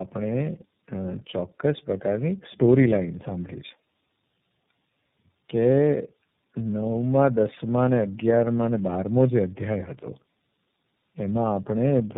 આપણે ચોક્કસ પ્રકારની સ્ટોરી લાઈન સાંભળી છે કે નવમાં દસમાં ને અગિયારમાં ને બારમો જે અધ્યાય હતો એમાં આપણે